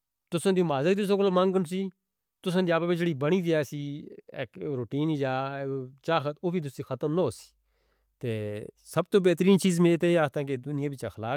تسوں دی معذرت تسوں کو مانگ کنسی تسوں دی آبہ بے جڑی بنی دی ہے سی روٹین ہی جا چاخد وہ بھی تسے ختم نہ ہو سی۔ سب تو بہترین چیز میرے تو یہ آتا ہے کہ دنیا بھیچ اخلاق